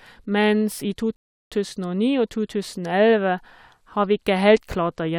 Mens i to tusen og ni og to tusen og elleve har vi ikke helt klart å